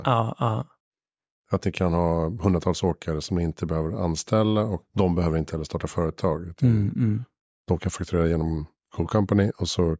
Ja, ja. Att ni kan ha hundratals åkare som ni inte behöver anställa och de behöver inte heller starta företag. Mm, mm. De kan fakturera genom Cool Company och så